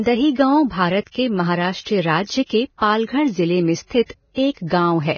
दहिगओं भारत के महाराष्ट्र राज्य के पालघर ज़िले में स्थित एक गाँव है।